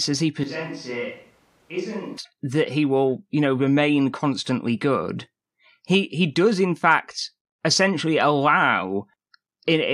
as he presents it isn't that he will, you know, remain constantly good. He he does in fact essentially allow in in